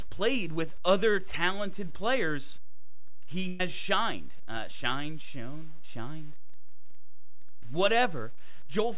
played with other talented players, he has shined. Uh, shined, shone, shined whatever. Joel